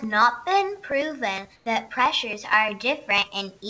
not been proven that pressures are different in